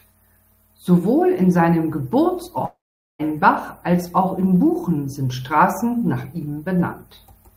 Sowohl in seinem Geburtsort Steinbach als auch in Buchen sind Straßen nach ihm benannt.